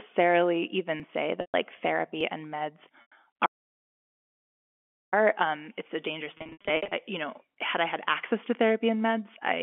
necessarily even say that like therapy and meds are. Um, it's a dangerous thing to say. I, you know, had I had access to therapy and meds, I